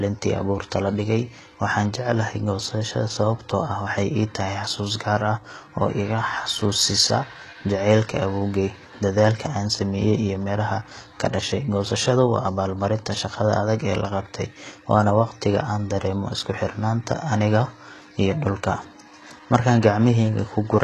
maalintii abuurka la dhigay. Waxaan jeclahay goosashada sababtoo ah waxay ii tahay xusuus gaar ah oo iga xasuusisa jacaylka awoowgay, dadaalka aan sameeyay iyo midhaha ka dhashay. Goosashada waa abaalmarinta shaqada adag ee la qabtay, waana waqtiga aan dareemo isku xirnaanta aniga iyo dhulka. Markaan gacmahayga ku